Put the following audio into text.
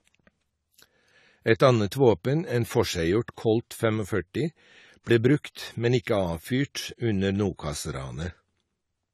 Et annet våpen, en forseggjort colt 45, ble brukt, men ikke avfyrt, under Nokas-ranet.